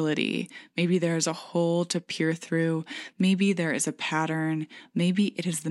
Maybe there's a hole to peer through. Maybe there is a pattern. Maybe it is the